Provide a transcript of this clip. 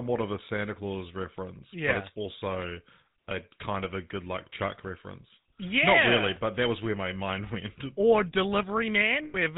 somewhat of a Santa Claus reference, yeah. but it's also a kind of a good luck Chuck reference. Yeah. Not really, but that was where my mind went. Or Delivery Man, where